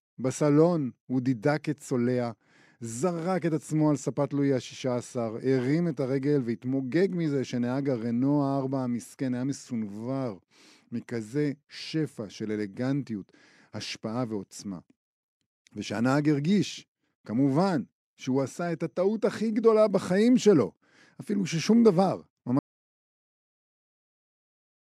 בסלון, הוא דידה כצולע, זרק את עצמו על ספת לואי ה-16, הרים את הרגל והתמוגג מזה שנהג הרנוע הארבע המסכן היה מסונבר מכזה שפע של אלגנטיות, השפעה ועוצמה. ושהנהג הרגיש, כמובן, שהוא עשה את הטעות הכי גדולה בחיים שלו, אפילו ששום דבר, ממש